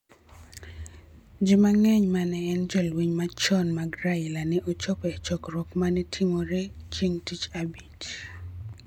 Ji mang�eny ma ne en jolweny machon mag Raila ne ochopo e chokruok ma ne otimore chieng' tich Abich